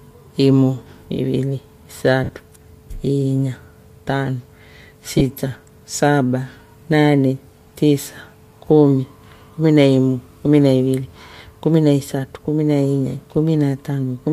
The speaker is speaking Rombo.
imu, ivili, istaru. iinya. tanu, sita. saba. nane. tisa. kumi. ikumi na imu ikumi na ivili. ikumi na isatru. ikumi na iinya. ikumi na tanu. kumi